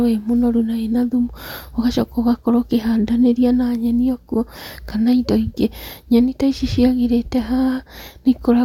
wĩ mũnoru na wĩna thumu, ũgacoka ũgakorwo ũkĩhandanĩria na nyeni okuo, kana indo ingĩ. Nyeni ta ici ciagĩrĩte haha, nĩikoragwo